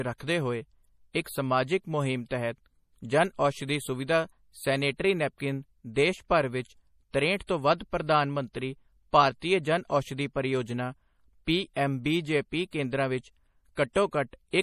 ਰੱਖਦੇ ਹੋਏ ਇੱਕ ਸਮਾਜਿਕ ਮੁਹਿੰਮ ਤਹਿਤ ਜਨਔਸ਼ਧੀ ਸੁਵਿਧਾ ਸੈਨੇਟਰੀ ਨੈਪਕੀਨ ਦੇਸ਼ ਭਰ ਵਿੱਚ ਤਰੇਹਟ ਤੋਂ ਵੱਧ ਪ੍ਰਧਾਨ ਮੰਤਰੀ ਭਾਰਤੀਯ ਜਨਔਸ਼ਧੀ ਪਰਿਯੋਜਨਾ P M B J P ਕੇਂਦਰਾਂ ਵਿੱਚ ਘੱਟੋ ਘੱਟ